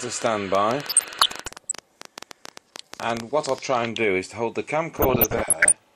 to standby. And what I'll try and do is to hold the camcorder there